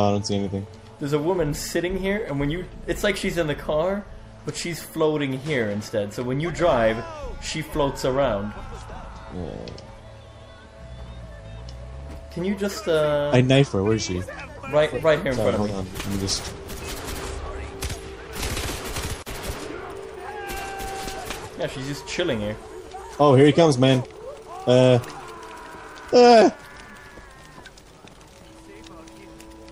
don't see anything. There's a woman sitting here, and when you... It's like she's in the car, but she's floating here instead, so when you drive, she floats around. Can you just, uh... I knife her, where is she? Right, right here in Sorry, front of me. On. I'm just... Yeah, she's just chilling here. Oh, here he comes, man. Uh... Uh...